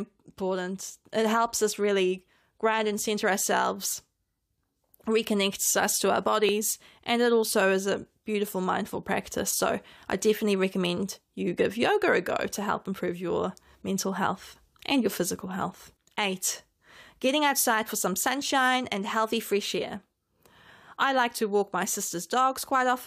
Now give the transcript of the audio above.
important. It helps us really ground and center ourselves, reconnects us to our bodies, and it also is a beautiful mindful practice. So I definitely recommend you give yoga a go to help improve your mental health and your physical health. Eight, getting outside for some sunshine and healthy fresh air. I like to walk my sister's dogs quite